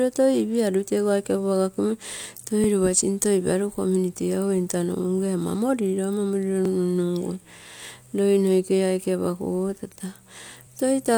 ipiarui leego aike apa apagakimoi sinto toi ipiarui mau community entano ege unge mau ama morilo, ama amoliro nunnungui, loi noikeie aike noke apakuguogo taa, toi taa